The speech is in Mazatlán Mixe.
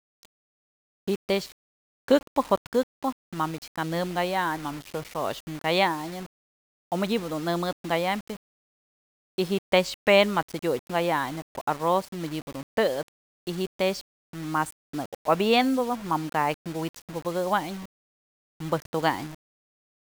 Ji'i tëx këkpë jo'ot këkpë mamich kanë kayayn ma mich xëjk xox kayayn o mëdybë dun nëmëtpë kayambyë y ji'i tex pën ma t'sëdyut kayayn neyb ko'o arroz mëdyëbë dun tët's y ji'i tëx mas nëkë obyënpëbë mam kakyë ku'u wit's kubëkawayn kom bëjtukayn.